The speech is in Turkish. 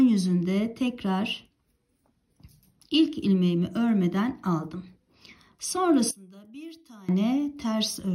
yüzünde tekrar ilk ilmeğimi örmeden aldım. Sonrasında bir tane ters